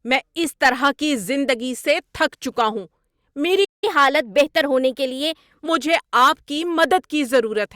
میں اس طرح کی زندگی سے تھک چکا ہوں! میری حالت بہتر ہونے کے لیے مجھے آپ کی مدد کی ضرورت